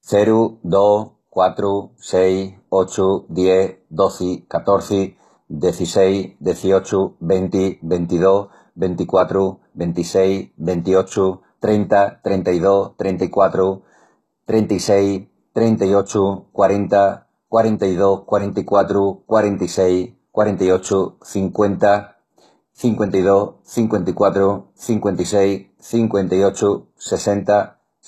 Ceru, dos, quatru, seis, ochu, dies, dozi, catorzi, dezisseis, deziochu, venti, ventidós, ventiquatru, ventisseis, ventiochu, trenta, trenta-i-dos, trenta-i-quatru, trenta-i-seis, trenta-i-ochu, quarenta, quarenta-i-dos, quarenta-i-quatru, quarenta-i-seis, quarenta-i-ochu, cinqüenta, cinqüenta-i-dos, cinqüenta-i-quatru, cinqüenta-i-seis, cincuenta-i-ochu, sesenta,